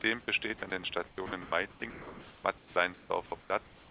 Zudem besteht an den Stationen Meidling und Matzleinsdorfer Platz